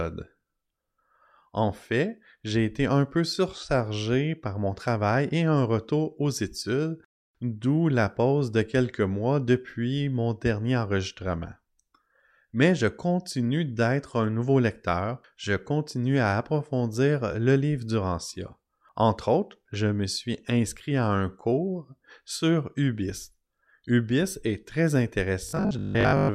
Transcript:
En fait, j'ai été un peu surchargé par mon travail et un retour aux études, d'où la pause de quelques mois depuis mon dernier enregistrement mais je continue d'être un nouveau lecteur, je continue à approfondir le livre d'Urantia. Entre autres, je me suis inscrit à un cours sur Ubis. Ubis est très intéressant. D'ailleurs, je